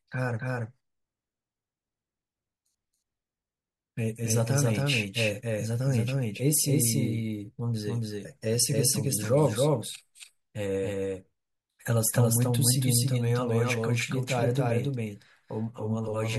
Cara, é- exatamente. É, exatamente. Esse, vamos dizer, é essa questão dos jogos elas estão muito seguindo também a lógica utilitária do bem, ou- uma